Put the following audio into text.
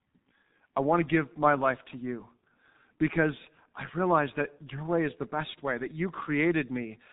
I want to give my life to you because I realize that your way is the best way, that you created me,